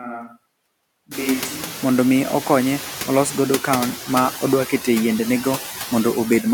beti mondo omi okonye olosgodo kama odwakete yiendenego mondo obed